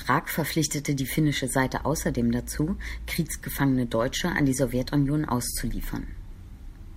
Vertrag verpflichtete die finnische Seite außerdem dazu, kriegsgefangene Deutsche an die Sowjetunion auszuliefern.